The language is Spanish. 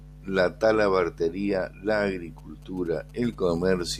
la talabartería, la agricultura, el comercio